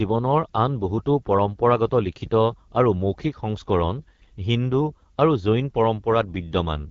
জীৱনৰ আন বহুতো পৰম্পৰাগত লিখিত আৰু মৌখিক সংস্কৰণ হিন্দু আৰু জৈন পৰম্পৰাত বিদ্যমান।